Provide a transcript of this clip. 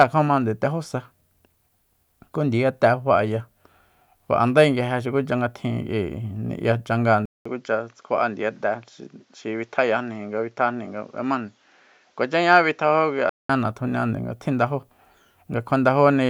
kjuamande tejosa ku ndiyate fa'aya fa'andae xukucha nga tjin k'ui ni'ya changande xukucha kjua'a ndiyate xi bitjayajni nga bitjayajni nga b'emajni kuacha ña'+a bitjajó kui asen'e natjuniande nga tjindajó nga kjuandajóniya